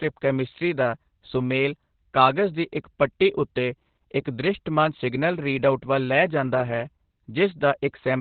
strip chemistry ਦਾ ਸੁਮੇਲ ਕਾਗਜ਼ ਦੀ ਇੱਕ ਪੱਟੀ ਉੱਤੇ ਇੱਕ ਦ੍ਰਿਸ਼ਟਮਾਨ ਸਿਗਨਲ ਰੀਡਆਉਟ ਵੱਲ ਲੈ ਜਾਂਦਾ ਹੈ, ਜਿਸ ਦਾ ਇੱਕ ਸੈਂਪਲ